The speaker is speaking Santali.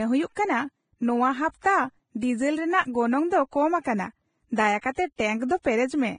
ᱦᱩᱭᱩᱜ ᱠᱟᱱᱟ ᱱᱚᱶᱟ ᱦᱟᱯᱛᱟ ᱰᱤᱥᱮᱞ ᱨᱮᱭᱟᱜ ᱜᱚᱱᱚᱝ ᱫᱚ ᱠᱚᱢ ᱟᱠᱟᱱᱟ ᱾ ᱫᱟᱭᱟ ᱠᱟᱛᱮ ᱴᱮᱝᱠ ᱫᱚ ᱯᱮᱨᱮᱪ ᱢᱮ ᱾